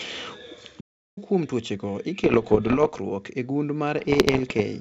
kuom tuoche go ikelo kod lokruok e gund mar ALK